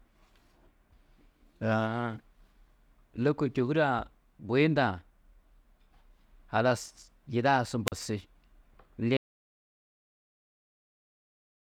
Aã lôko čôhure-ã buyindã, halas yida-ã su bosi, lidi